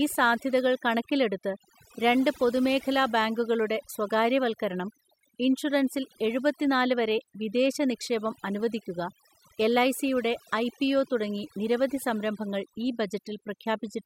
ഈ സാധ്യതകൾ കണക്കിലെടുത്ത്, രണ്ട് പൊതുമേഖലാ ബാങ്കുകളുടെ സ്വകാര്യവൽക്കരണം, ഇൻഷുറൻസിൽ എഴുപതിനാല് വരെ വിദേശ നിക്ഷേപം അനുവദിക്കുക, എൽഐസിയുടെ ഐപിഒ തുടങ്ങി നിരവധി സംരംഭങ്ങൾ ഈ ബജറ്റിൽ പ്രഖ്യാപിച്ചിട്ടുണ്ട്.